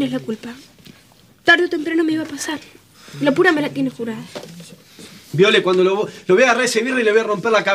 la culpa. Tarde o temprano me iba a pasar. La pura me la tiene jurada. Viole, cuando lo, lo voy a agarrar ese birro y le voy a romper la